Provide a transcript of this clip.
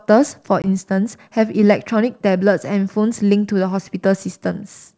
doctors for instance have electronic tablets and phones linked to the hospital systems